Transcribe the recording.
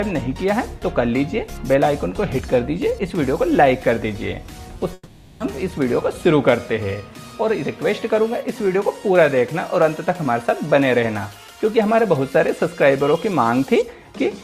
नहीं किया है तो कर लीजिए बेल आइकन को हिट कर दीजिए इस वीडियो को लाइक कर दीजिए उसके हम इस वीडियो को शुरू करते हैं और रिक्वेस्ट करूंगा इस वीडियो को पूरा देखना और अंत तक हमारे साथ बने रहना क्योंकि हमारे बहुत सारे सब्सक्राइबरों की मांग थी कि